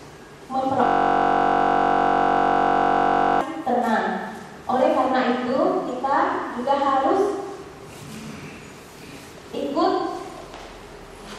memperoleh tenang. Oleh karena itu, kita juga harus